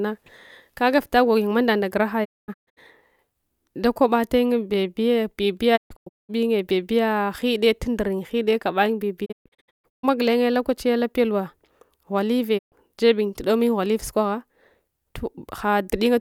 yadna kaga vila goguyung mandang nɗa guraghayung na dakoɗatayun bebi besiya thuks kobiyungye bebiya ghide tundumy ung ghide kaɗeyung bebiye kuma gulengye lokachiya lapya luwa ghw alive jebuyung tudomuyung ghwalive sukogha tuhadidnga